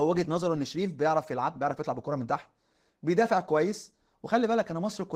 هو وجهه نظره ان شريف بيعرف يلعب بيعرف يطلع بالكره من تحت بيدافع كويس وخلي بالك انا مصر كلها